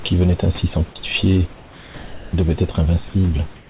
qui venait ainsi sanctifiée devait être invincible.